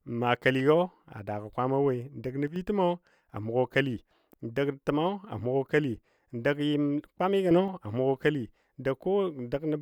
maa keligɔ a daagɔ Kwaama woi, n dəg nəfitəma a mugɔ keli, n dəg təmə a mʊgɔ keli, n dəg yɨm kwamigən a mʊgɔ keli, n dəg ko n dəg nəbɔ